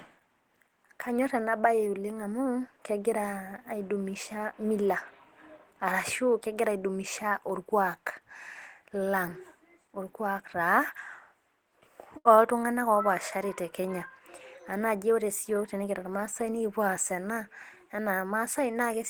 Kanyor ena bae oleng amu, kegira ai dumisha mila. arashu kegira aidumisha orkuaak lang'.orkuak taa looltunganak opaashari te Kenya tenaa ore sii iyiook irmaasae nikipuo aas ena, enaa irmaasae .naa